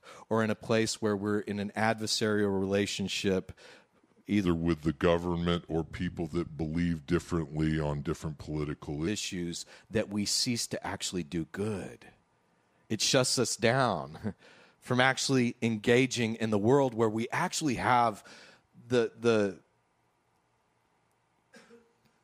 or in a place where we're in an adversarial relationship, either with the government or people that believe differently on different political issues, that we cease to actually do good. It shuts us down from actually engaging in the world where we actually have the, the,